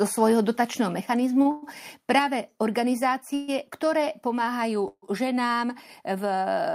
svojho dotačného mechanizmu práve organizácie, ktoré pomáhajú ženám v